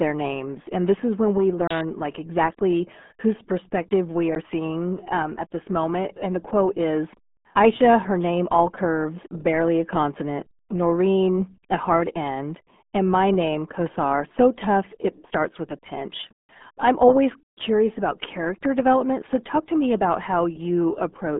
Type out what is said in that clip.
their names, and this is when we learn like exactly whose perspective we are seeing um, at this moment. And the quote is, "Aisha, her name all curves, barely a consonant. Noreen, A Hard End, and my name, Kausar, so tough it starts with a pinch. I'm always curious about character development, so talk to me about how you approached